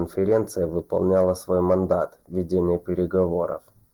Конференция выполняла свой мандат: ведение переговоров.